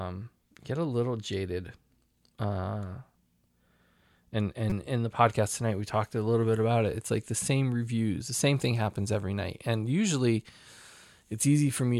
Um, get a little jaded. Uh, and and in the podcast tonight we talked a little bit about it it's like the same reviews the same thing happens every night and usually it's easy for me